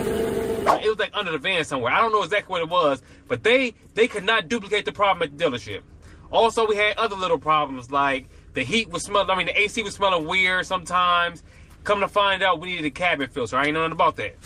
It was like under the van somewhere. I don't know exactly what it was, but they they could not duplicate the problem at the dealership. Also, we had other little problems like the heat was smelling, I mean, the AC was smelling weird sometimes. Come to find out, we needed a cabin filter. I ain't know nothing about that.